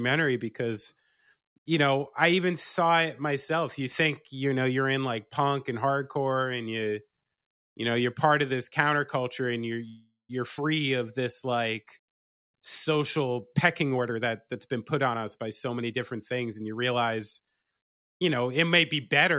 documentary because you know, I even saw it myself. You think, you know, you're in like punk and hardcore and you you know you're part of this counterculture and you're you're free of this like social pecking order that that's been put on us by so many different things and you realize you know it may be better